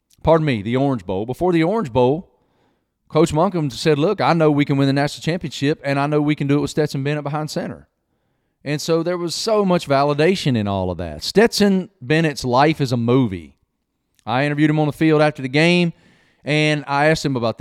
pardon me, the Orange Bowl, before the Orange Bowl, Coach Monken said, Look, I know we can win the national championship, and I know we can do it with Stetson Bennett behind center. And so there was so much validation in all of that. Stetson Bennett's life is a movie. I interviewed him on the field after the game, and I asked him about